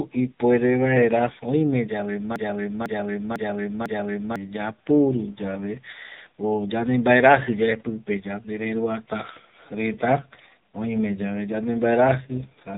ipuere vaera oime yave maratu yapuru yave o yandembaeraji yave pipe yandere ruata reta oime yave yande mbaeraji jare